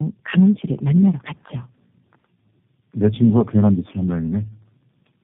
강훈 씨를 만나러 갔죠. 내 친구가 괜한 짓을 한 모양이네.